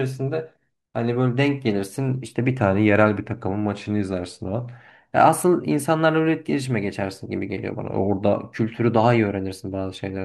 içerisinde hani böyle denk gelirsin işte bir tane yerel bir takımın maçını izlersin o an. E, asıl insanlarla öyle etkileşime geçersin gibi geliyor bana. Orada kültürü daha iyi öğrenirsin bazı şeyleri.